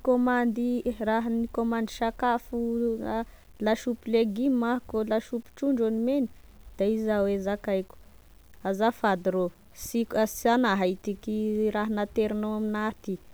hikômandy raha nikômandy sakafao ha lasopy legioma ah ka lasopy trondro e nomegny da izao e zakaiko: azafady rô sy ka- sy agnahy tiky raha naterinao aminah ty,